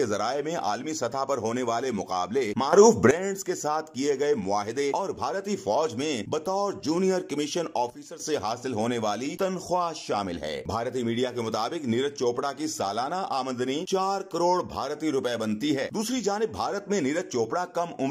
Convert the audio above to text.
के जराये में आलमी सतह पर होने वाले मुकाबले मारूफ ब्रांड्स के साथ किए गए मुआहदे और भारतीय फौज में बतौर जूनियर कमीशन ऑफिसर से हासिल होने वाली तनख्वाह शामिल है भारतीय मीडिया के मुताबिक नीरज चोपड़ा की सालाना आमदनी चार करोड़ भारतीय रूपए बनती है दूसरी जानब भारत में नीरज चोपड़ा कम